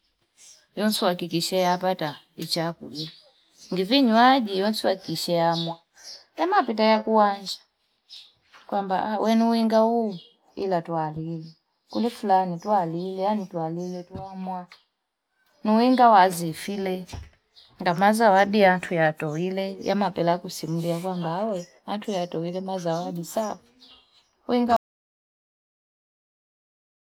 yonso akikishie yapata ichakulilangivinywaaji wansuakishe amwa namapita yekuanza kwamba wenu wingawu ilatwalui kula falai yan twalile twama, nuinga wazi file ngama zawadi natua tuile yamapela kusimulia kwamba atutatuile mazao abisaa wenga